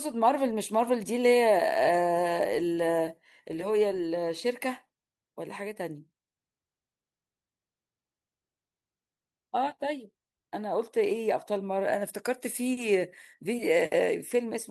مارفل مش مارفل دي اللي هي آه ال- اللي هي الشركه ولا حاجه تانية اه طيب انا قلت ايه يا ابطال مره انا افتكرت في في آه، فيلم اسمه